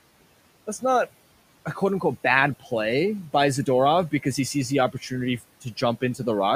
that's not a quote unquote bad play by Zadorov because he sees the opportunity to jump into the rush.